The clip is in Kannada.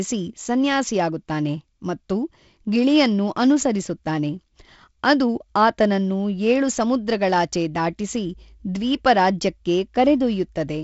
ಸನ್ಯಾಸಿಯಾಗುತ್ತಾನೆ ಮತ್ತು ಗಿಳಿಯನ್ನು ಅನುಸರಿಸುತ್ತಾನೆ, ಅದು ಆತನನ್ನು ಏಳು ಸಮುದ್ರಗಳಾಚೆ ದಾಟಿಸಿ ದ್ವೀಪ ರಾಜ್ಯಕ್ಕೆ ಕರೆದೊಯ್ಯುತ್ತದೆ.